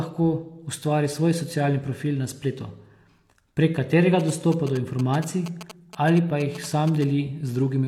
lahko ustvari svoj socialni profil na spletu, prek katerega dostopa do informacij ali pa jih sam deli z drugimi